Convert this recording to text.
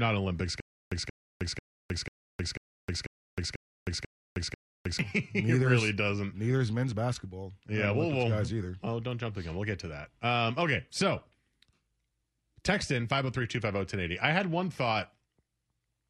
not an Olympics me. Neither it really is, doesn't. Neither is men's basketball. Yeah, we well, well, guys either. Oh, don't jump the gun. We'll get to that. Um, okay, so text in 503-250-1080. I had one thought